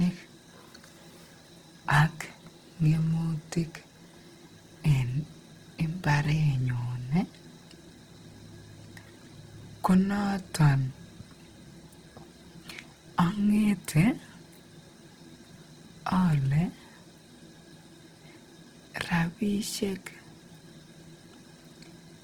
ak minutik en imbarenyun konoton ongete alee rabishek